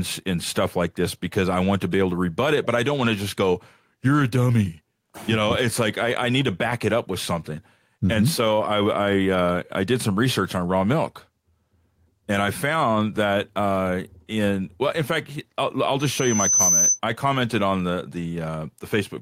and and stuff like this because I want to be able to rebut it, but I don't want to just go, "You're a dummy," you know. It's like I, I need to back it up with something, mm-hmm. and so I I uh, I did some research on raw milk, and I found that uh, in well, in fact, I'll, I'll, just show you my comment. I commented on the the uh, the Facebook